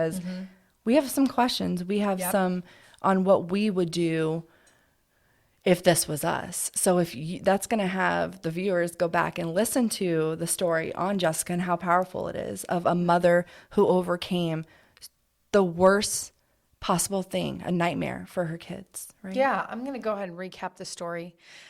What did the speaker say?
mm-hmm. we have some questions. We have yep. some on what we would do if this was us. So if you, that's going to have the viewers go back and listen to the story on Jessica and how powerful it is of a mother who overcame the worst possible thing, a nightmare for her kids, right? Yeah, I'm going to go ahead and recap the story.